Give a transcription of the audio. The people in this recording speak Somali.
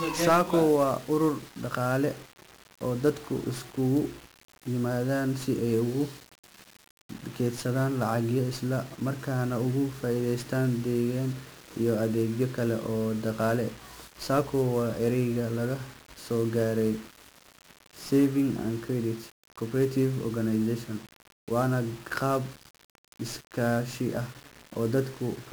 SACCO waa urur dhaqaale oo dadku iskugu yimaadaan si ay ugu kaydsadaan lacag, isla markaana uga faa’iidaystaan deyn iyo adeegyo kale oo dhaqaale. SACCO waa eray laga soo gaabiyey Savings and Credit Cooperative Organization, waana qaab iskaashi oo dadka